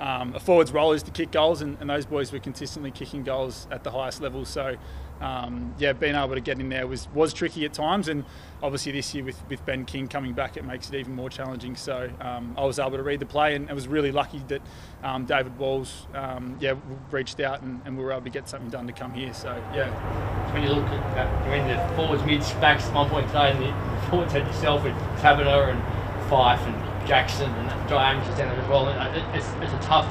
um, a forward's role is to kick goals, and, and, those boys were consistently kicking goals at the highest level. So, um, yeah, being able to get in there was was tricky at times, and obviously this year with, with Ben King coming back, it makes it even more challenging. So, um, I was able to read the play, and I was really lucky that um, David Walls, um, yeah, reached out and, and, we were able to get something done to come here. So, yeah. When you look at I mean, the forwards, mids, backs, one and the forwards had yourself with Taberner and Fyfe and Jackson and Joe Adams is down there as well. Uh, it's, it's a tough